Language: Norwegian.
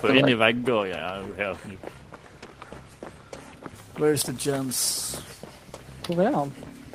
på inn i vegger og jeg greier. Helt ny. Where's the Jens? Hvor er han?